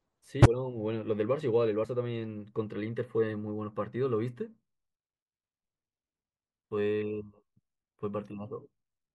Sí, fueron muy buenos. Los del Barça igual. El Barça también contra el Inter fue muy buenos partidos, ¿lo viste? Fue, fue partidazo.